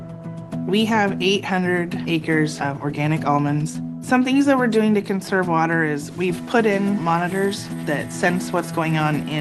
We have 800 acres of organic almonds. Some things that we're doing to conserve water is we've put in monitors that sense what's going on